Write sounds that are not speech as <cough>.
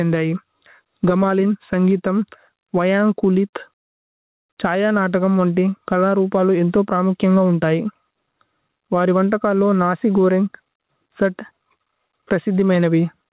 ഛേന്ദയിമ് gamelan സന്ഗിഥമ്। വയമ് കുലിഥ് ഛ്ഹയ നതകമ് ഓന്തി കലരുപലു ഏന്ഥോ। പ്രമുക്യേന്ഗ ഉന്തയി വരിവന്തക അലോ നസി ഗോരേന്ഗ്। സേത് പ്രസിദ്ധി <hesitation> മൈനവി